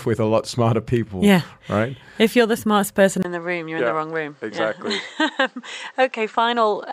with a lot smarter people. Yeah, right. If you're the smartest person in the room, you're yeah, in the wrong room. Exactly. Yeah. okay, final